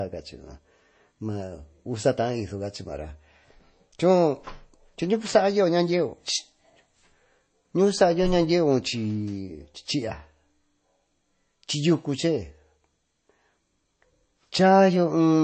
cachi moo maa usa taa isu cachi maara choo cha ñacusaa yoo ñandyieu chi yucu chee chaayo ee